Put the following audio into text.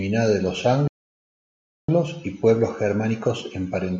de los anglos y pueblos germánicos emparentados.